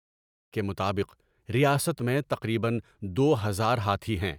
شماری کے مطابق ریاست میں تقریباً دو ہزار ہاتھی ہیں۔